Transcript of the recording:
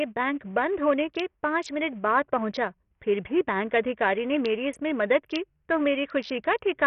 bank बंद होने के पाँच मिनट बाद पहुँचा फिर भी बैंक अधिकारी ने इसमें मेरी मदद की तो मेरी खुशी का ठिकाना